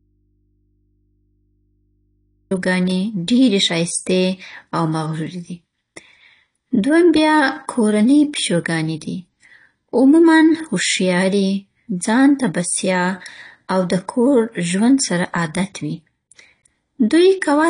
پیشوګاني ډیرې ښایستې، او مغروري دي. دریم بیا کورنۍ پیشوګاني دي، عموماً هوښیارې، ځان ته بسیا او د کور ژوند سره عادت وي. دوی کولی